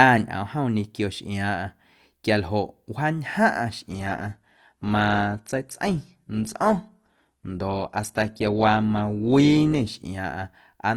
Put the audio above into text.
ñꞌoom jom ñequio xꞌiaaⁿꞌaⁿ quialjoꞌ wjaantyjaⁿꞌaⁿ xꞌiaaⁿꞌaⁿ matseitsꞌeiⁿ ntsꞌo̱ⁿ ndoꞌ hasta quiawaa mawiiñe xꞌiaaⁿꞌaⁿ aa